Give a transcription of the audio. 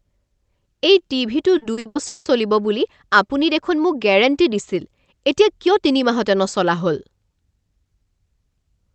এই টিভিটো দুই বছৰ চলিব বুলি আপুনি দেখোন মোক গেৰাণ্টি দিছিল এতিয়া কিয় ৩ মাহতে নচলা হ'ল!